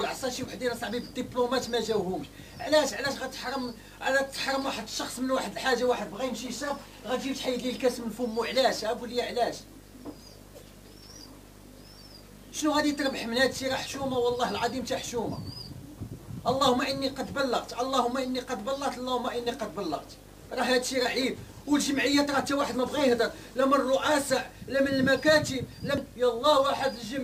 العصا شي وحدين صاحبي بالدبلومات ما جاوهمش علاش علاش غتحرم على تحرم واحد الشخص من واحد الحاجه واحد بغى يمشي يشرب غتجي تحيد ليه الكاس من فمو علاش ابو لي علاش شنو غادي تربح من هادشي راه حشومه والله العظيم تا حشومه اللهم اني قد بلغت اللهم اني قد بلغت اللهم اني قد بلغت راه هادشي رحيل والجمعيات راه حتى واحد ما بغى يهضر لا من الرؤساء لا من المكاتب لا يلاه يلا واحد